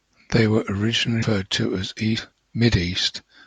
They were originally referred to as East, Mideast,